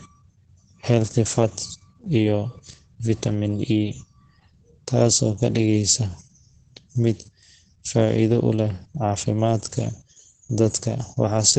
healthy fats, iyo vitamin E, taasoo ka dhigaysa mid faa’iido u leh caafimaadka dadka. Waxaa